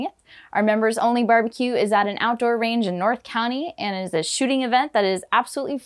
Our members only barbecue is at an outdoor range in North County and is a shooting event that is absolutely